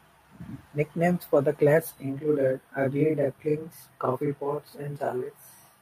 Nicknames for the class included "Ugly Ducklings", "Coffee Pots" and "Charlies".